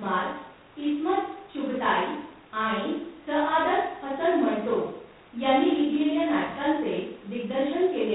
कुमार, ईस्मत चुगताई आणि सआदत हसन मंटो यांनी लिहिलेल्या नाटकांचे दिग्दर्शन केले